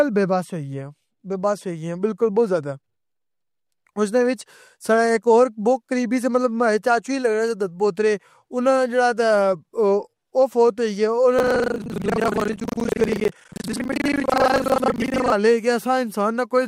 بے بس ہوئی یاں، بے بس ہوئی یاں، بہت زیادہ۔ اس نے وچ ساڑے بہت قریب سے ساڑے چاچو ای لگنے سے پوترے اننا جیڑا تے او فوت ہوئی اے۔ او اس دنیا فانی تو کچ کری گئے۔ جس مٹی وچ آئے سے اسسا مٹی وچ گئے، اسساں انسان نا